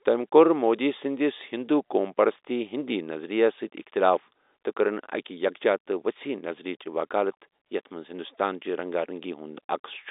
تمہ كو٘ر مودی سندِس ہِندوُ قوم پرستی ہندی نظرِیس سۭتۍ اِختلاف ، تہٕ كرٕن اكہِ یكجا تہٕ وصیح نظرِیچہِ وكالت یتھ منز ہِندوستان چہِ رنگا رنگی ہُند عقس چھُ